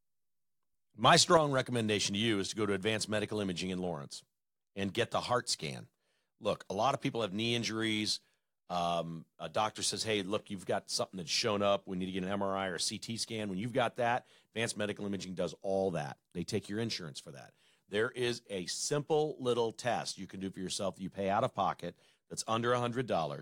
my strong recommendation to you is to go to Advanced Medical Imaging in Lawrence and get the heart scan. Look, a lot of people have knee injuries. Um, a doctor says, hey, look, you've got something that's shown up. We need to get an MRI or a CT scan. When you've got that, advanced medical imaging does all that. They take your insurance for that. There is a simple little test you can do for yourself that you pay out of pocket that's under $100,